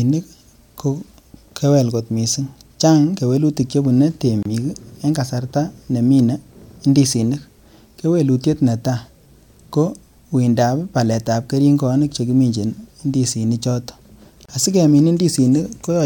ko kewel kot mising, chang kewelutik che bune temik eng kasarta nemine ndisinik, kewelutiet ne tai ko uindab baletab keringonik che kiminjin ndisinichoto, asi kemin ndisinik koyoche